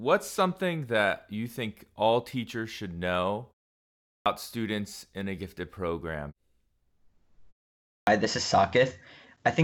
what's something that you think all teachers should know about students in a gifted program? hi, this is Saketh. I think